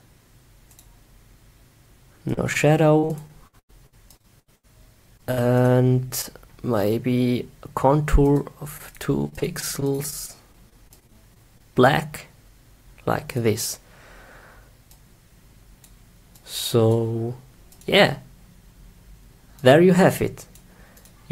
no shadow and maybe a contour of two pixels black like this so yeah, there you have it.